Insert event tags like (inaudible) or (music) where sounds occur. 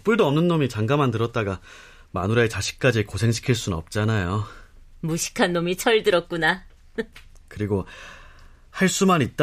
쥐뿔도 없는 놈이 장가만 들었다가 마누라의 자식까지 고생시킬 순 없잖아요. 무식한 놈이 철들었구나. (laughs) 그리고 할 수만